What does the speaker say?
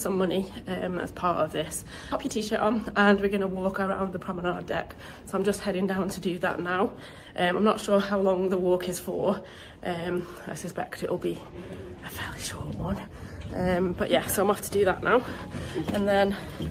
some money um, as part of this. pop your t-shirt on and we're gonna walk around the promenade deck. So I'm just heading down to do that now. Um, I'm not sure how long the walk is for. Um, I suspect it'll be a fairly short one. Um, but yeah, so I'm off to do that now. And then